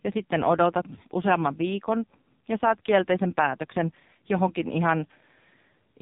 ja sitten odotat useamman viikon ja saat kielteisen päätöksen johonkin ihan,